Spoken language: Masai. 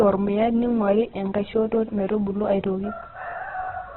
ormuya neing'uari enkaishoto metubulu aitoki.